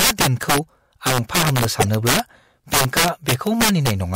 डेन्टखौ आं फाहामनो सानोब्ला बेंकआ बेखौ मानिनाय नङा।